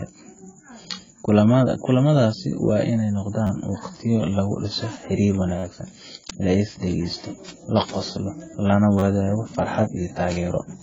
ah. Kulamadaasi waa inay noqdaan waqtiyo lagu dhiso xiriir wanaagsan, la is dhagaysto, la qoslo, lana wadaago farxad iyo taageero.